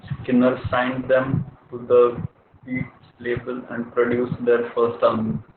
Skinner signed them to The Beats label and produced their first album.